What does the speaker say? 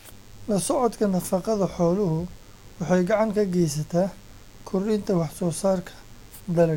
La socodka nafaqada xooluhu waxay gacan ka geysataa kordhinta wax soo saarka dalagga.